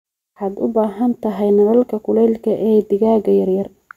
Waxaad u baahan tahay nalalka kulaylka ee digaagga yaryar.